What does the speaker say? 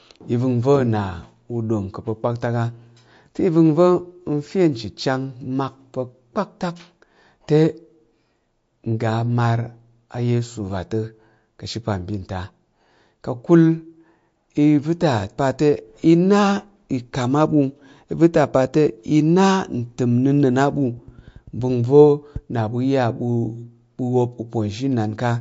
ivəngva̱ na u ɗom ka̱ pa̱ kpaktak atəm nva̱ nfe nchəchang mak pa̱ kpa̱ktak te ngga mar ayesu va̱ta ka̱ she apambin ta̱ ka̱kul i va ta pa te i nal akum a ɓu iva̱ ta pa te inan təm á ɓu vəngva̱ na ɓu iya bu wop uponshin nan ka